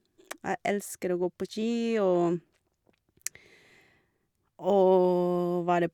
Jeg elsker å gå på ski og og være